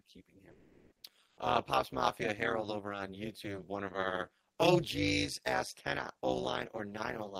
keeping him uh, Pops Mafia Harold over on YouTube, one of our OGs, asked 10 O line or 9 O